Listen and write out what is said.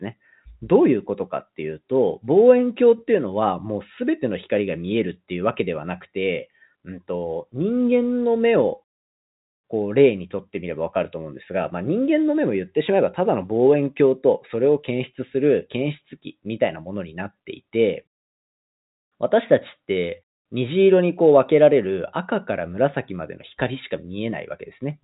ね。どういうことかっていうと、望遠鏡っていうのはもうすべての光が見えるっていうわけではなくて、うんと、人間の目をこう例にとってみればわかると思うんですが、まあ、人間の目も言ってしまえばただの望遠鏡とそれを検出する検出器みたいなものになっていて、私たちって虹色にこう分けられる赤から紫までの光しか見えないわけですね、